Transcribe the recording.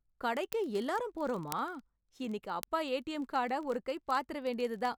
கடைக்கு எல்லாரும் போறோமா? இன்னிக்கு அப்பா ஏ டி எம் கார்ட ஒரு கை பாத்துற‌ வேண்டியது தான்.